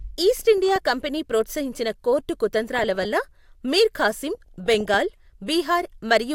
East India company ప్రోత్సహించిన court కుతంత్రాల వల్ల మీర్ ఖాసిం బెంగాల్, బీహార్ మరియు